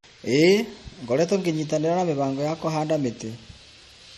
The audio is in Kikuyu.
ĩĩ, ngoretwo ngĩnyitanĩra na mĩbango ya kũhanda mĩtĩ.